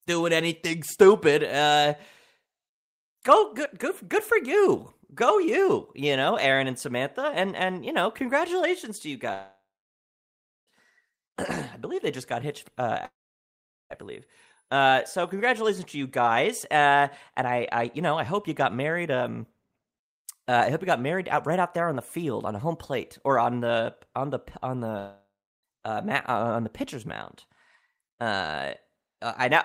doing anything stupid. Uh, go good good good for you. Go you, you know, Aaron and Samantha, and and you know, congratulations to you guys I believe they just got hitched uh, I believe. Uh, so congratulations to you guys, uh, and I, I, you know, I hope you got married. Um, uh, I hope you got married out right out there on the field, on a home plate, or on the on the on the uh, ma- uh, on the pitcher's mound. I now